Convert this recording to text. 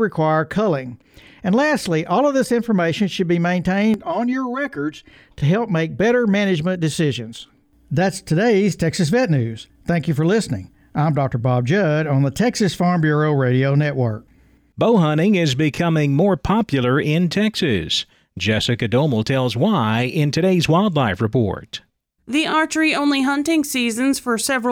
require culling. And lastly, all of this information should be maintained on your records to help make better management decisions. That's today's Texas Vet News. Thank you for listening. I'm Dr. Bob Judd on the Texas Farm Bureau Radio Network. Bow hunting is becoming more popular in Texas. Jessica Domel tells why in today's Wildlife Report. The archery only hunting seasons for several